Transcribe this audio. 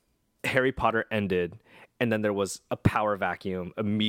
Harry Potter ended, and then there was a power vacuum